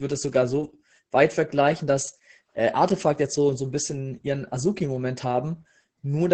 würde es sogar so weit vergleichen, dass äh, Artefakt jetzt so, so ein bisschen ihren Azuki-Moment haben. Nur,